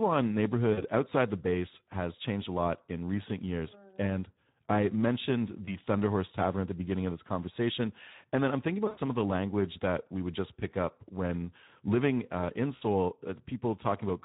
Itaewon neighborhood outside the base has changed a lot in recent years, and I mentioned the Thunder Horse Tavern at the beginning of this conversation. And then I'm thinking about some of the language that we would just pick up when living uh, in Seoul, uh, people talking about